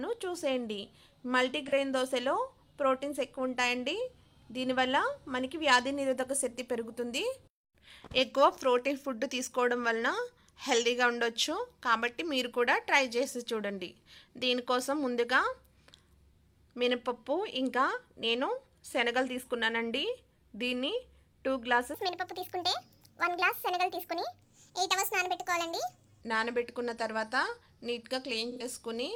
చూసేయండి multigrain దోశలో proteins ఎక్కువ ఉంటాయండి దీనివల్ల మనకి వ్యాధి నిరోధక శక్తి పెరుగుతుంది ఎక్కువ ప్రోటీన్ ఫుడ్ తీసుకోవడం వలన హెల్దీగా ఉండొచ్చు కాబట్టి మీరు కూడా ట్రై చేసి చూడండి దీనికోసం ముందుగా మినపప్పు ఇంకా నేను శనగలు తీసుకున్నానండి దీన్ని టూ గ్లాసెస్ మినపప్పు తీసుకుంటే వన్ గ్లాస్ శనగలు తీసుకుని ఎయిట్ అవర్స్ నానబెట్టుకోవాలండి నానబెట్టుకున్న తర్వాత నీట్గా క్లీన్ చేసుకుని